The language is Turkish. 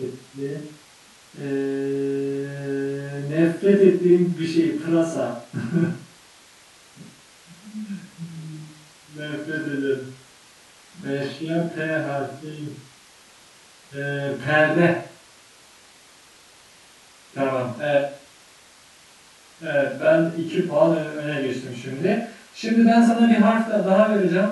bitki. Ee, nefret ettiğim bir şey pırasa. Nefret ederim. Eşya P harfi. Ee, perde. Tamam. Evet, evet. Ben iki puan ö- öne geçtim şimdi. Şimdi ben sana bir harf da- daha vereceğim.